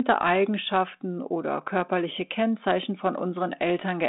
Eigenschaften oder körperliche Kennzeichen von unseren Eltern